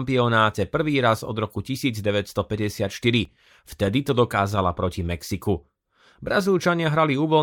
šampionáte prvý raz od roku 1954. Vtedy to dokázala proti Mexiku. Brazílčania hrali